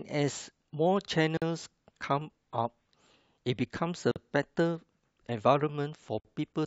as more channels come up it becomes a better environment for people